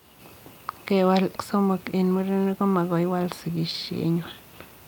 Kewal somok eng murenik komagoiwal sigisiet ngwang